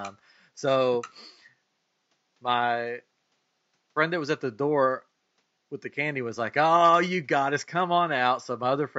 So my friend that was at the door with the candy was like, "Oh, you got us! Come on out!" So my other